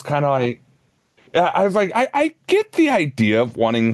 kind of like I I was like, I, I get the idea of wanting